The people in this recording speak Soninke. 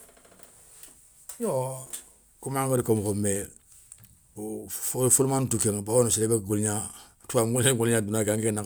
Yo koma ngada ko mokhon bé owa folomané tou kéŋa bawoni séré ga golgna toubabou ngolé ŋa douna ké anké nan